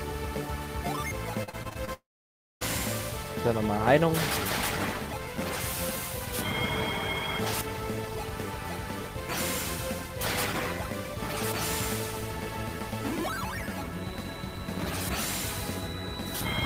Dann nochmal Heilung.